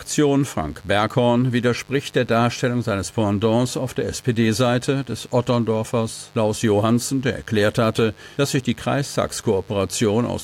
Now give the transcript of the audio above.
Frank Berghorn, widerspricht der Darstellung seines Pendants auf der SPD-Seite des Otterndorfers Klaus Johansen, der erklärt hatte, dass sich die Kreistagskooperation aus